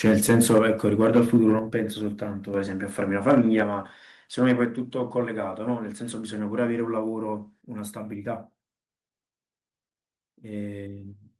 cioè nel senso ecco riguardo al futuro non penso soltanto per esempio a farmi una famiglia ma secondo me poi è tutto collegato, no? Nel senso bisogna pure avere un lavoro, una stabilità. Eh,